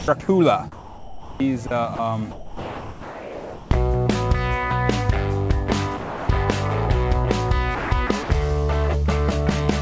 Dracula? He's a uh, um,